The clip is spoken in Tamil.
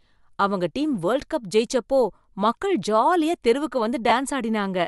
அவங்க டீம் வேல்ட் கப் ஜெயிச்சப்போ மக்கள் ஜாலியா தெருவுக்கு வந்து டான்ஸ் ஆடினாங்க